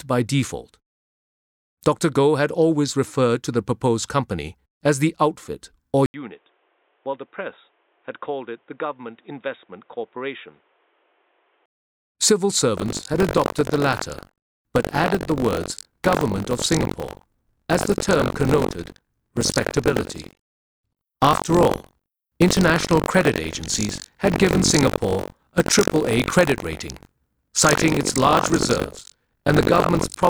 by default. Dr. Goh had always referred to the proposed company as the outfit or unit, while the press had called it the Government Investment Corporation. Civil servants had adopted the latter, but added the words Government of Singapore, as the term connoted respectability. After all, international credit agencies had given Singapore a AAA credit rating, citing its large reserves and the government's